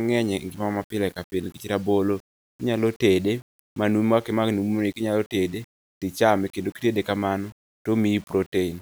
mang'eny e ngima mapile kapile nikech rabolo, inyalo tede, manumu kake ma numu ni, kinyalo tede, tichame, kendo kitede kamano, tomiyi protein.